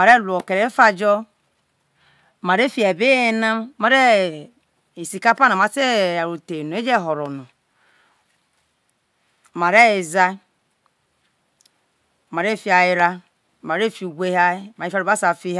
mare lu okere efa jo ma re mare fie ebe he na isi kapa na mate re ye ro the no ye hori no mare wozea mare fia ho era mare fi ugwe hiai mare fi arobasa